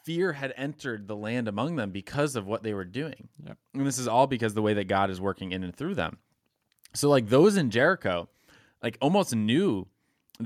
fear had entered the land among them because of what they were doing yep. and this is all because the way that god is working in and through them so like those in jericho like almost knew that